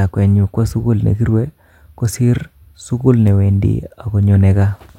lakwenyun kwo sugul nekirwee kosir sugul newendii ak konyone gaa